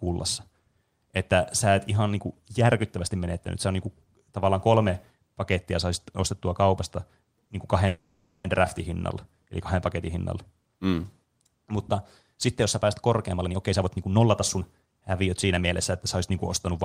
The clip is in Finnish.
kullassa. Että sä et ihan niin kuin, järkyttävästi menettänyt. Se on niin kuin, tavallaan kolme pakettia saisi ostettua kaupasta – niin kuin kahden draftin hinnalla, eli kahden paketin hinnalla. Mm. Mutta sitten jos sä pääset korkeammalle, niin okei, sä voit niin kuin nollata sun häviöt siinä mielessä, että sä olisit niin kuin ostanut